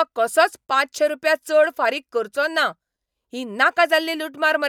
कसोच पांचशे रुपया चड फारीक करचों ना. ही नाका जाल्ली लुटमार मरे